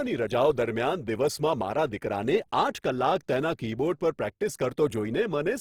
રજાઓ દરમિયાન દિવસમાં મારા દીકરાને આઠ કલાક તેના કીબોર્ડ પર પ્રેક્ટિસ કરતો જોઈને મને